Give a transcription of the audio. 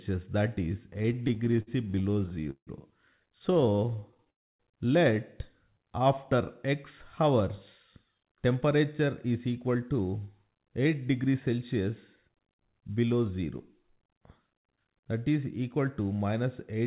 Celsius that is 8 degrees below zero. So let after x hours temperature is equal to 8 degrees Celsius below zero that is equal to minus 8